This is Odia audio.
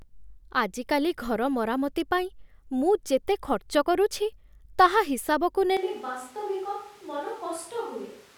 ଆଜିକାଲି ଘର ମରାମତି ପାଇଁ ମୁଁ ଯେତେ ଖର୍ଚ୍ଚ କରୁଛି, ତାହା ହିସାବକୁ ନେଲେ, ବାସ୍ତବିକ ମନ କଷ୍ଟ ହୁଏ।